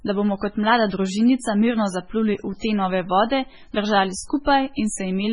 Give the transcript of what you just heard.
da bomo kot mlada družinica mirno zapluli v te nove vode, držali skupaj in se imeli